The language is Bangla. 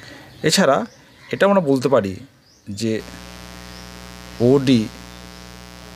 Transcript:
এছাড়া এটা আমরা বলতে পারি যে ওডি